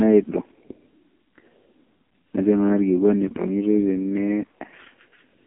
naa aidong. kajo naa irkikuan itayitoi tene.